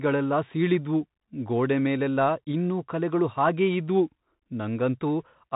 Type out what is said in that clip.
ಸೀಳಿದ್ವು, ಗೋಡೆ ಮೇಲೆಲ್ಲ ಇನ್ನೂ ಕಲೆಗಳು ಹಾಗೇ ಇದ್ವು.. ನಂಗಂತೂ